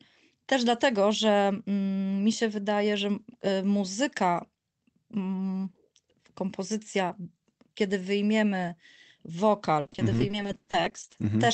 Też dlatego, że mm, mi się wydaje, że y, muzyka, mm, kompozycja, kiedy wyjmiemy wokal, kiedy mhm. wyjmiemy tekst, mhm. też